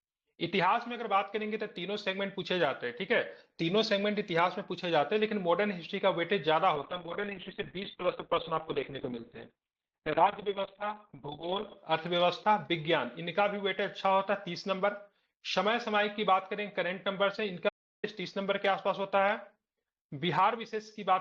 इतिहास में अगर बात करेंगे तो तीनों सेगमेंट पूछे जाते हैं ठीक है तीनों सेगमेंट इतिहास में पूछे जाते हैं लेकिन मॉडर्न हिस्ट्री का वेटेज ज्यादा होता है मॉडर्न हिस्ट्री से 20 प्लस प्रश्न आपको देखने को मिलते हैं राज्य व्यवस्था भूगोल अर्थव्यवस्था विज्ञान इनका भी वेटेज अच्छा होता है तीस नंबर समय समय की बात करें करेंट नंबर से इनका वेटेज तीस नंबर के आसपास होता है बिहार विशेष की बात